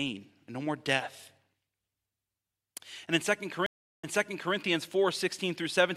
pain, and no more death. And in 2 Corinthians 4 16 through 17,